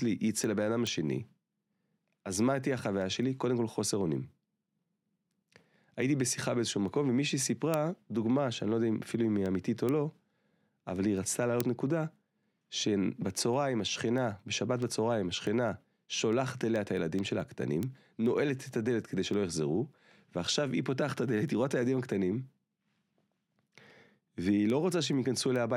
היא אצל הבן אדם השני, אז מה הייתי החוויה שלי? קודם כל חוסר אונים. הייתי בשיחה באיזשהו מקום, ומישהי סיפרה דוגמה, שאני לא יודע אפילו אם היא אמיתית או לא, אבל היא רצתה להעלות נקודה, שבצהריים השכנה, בשבת בצהריים השכנה, שולחת אליה את הילדים שלה הקטנים, נועלת את הדלת כדי שלא יחזרו, ועכשיו היא פותחת את הדלת, היא רואה את הילדים הקטנים, והיא לא רוצה שהם ייכנסו אליה